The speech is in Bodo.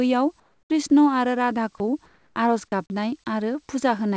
बैयाव कृष्ण आरो राधाखौ आरज गाबनाय आरो पुजा होनाय